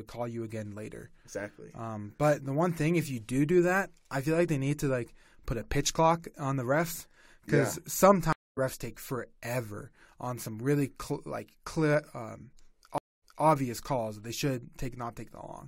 to call you again later." Exactly. Um, but the one thing, if you do do that, I feel like they need to like put a pitch clock on the refs because yeah. sometimes refs take forever on some really cl- like clear, um, obvious calls that they should take not take that long.